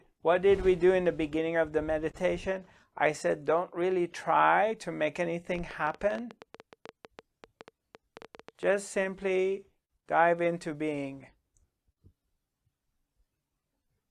what did we do in the beginning of the meditation i said don't really try to make anything happen just simply dive into being